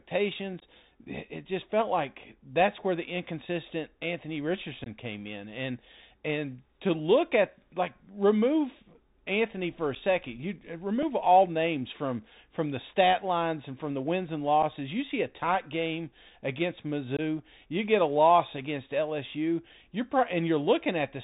expectations, it just felt like that's where the inconsistent Anthony Richardson came in, and and to look at like remove Anthony for a second, you uh, remove all names from from the stat lines and from the wins and losses. You see a tight game against Mizzou, you get a loss against LSU. You're pro- and you're looking at the